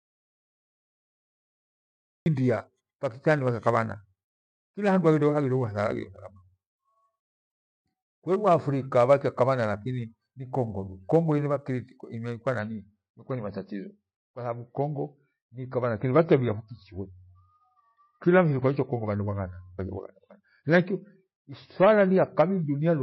India Pakistani bhayakabhana kila handu haghireho uthalama. Kweru Africa bhakyakabhana lakini ni Congo Congo indebha Kritico imekua nanzi imekua ni matatarizo, kwathababu Congo bhakyakabhana bhakyakilwia fukiichifwe. Kila mfiri kwai chwa Congo bhandebhaghana henaikyo Swala nyaihabili dunia